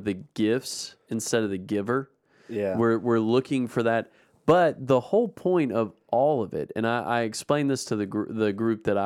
the gifts instead of the giver. Yeah. We're, we're looking for that. But the whole point of all of it, and I, I explained this to the gr- the group that I